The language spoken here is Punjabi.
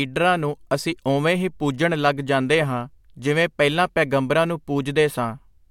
ਲੀਡਰਾਂ ਨੂੰ ਅਸੀਂ ਓਵੇਂ ਹੀ ਪੂਜਣ ਲਗ ਜਾਂਦੇ ਹਾਂ, ਜਿਵੇਂ ਪਹਿਲਾਂ ਪੈਗੰਬਰਾਂ ਨੂੰ ਪੂਜਦੇ ਸਾਂ.